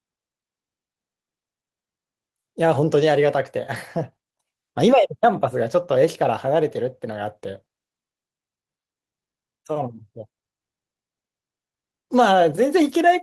いや、本当にありがたくて。まあ、今、キャンパスがちょっと駅から離れてるってのがあって、そうなんですよまあ、全然いけない